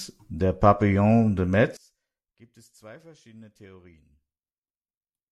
der Papillon de Metz gibt es zwei verschiedene Theorien.